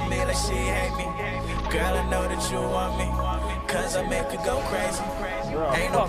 me like she hate me. Girl, I know that you want me. Cause I make you go crazy. Ain't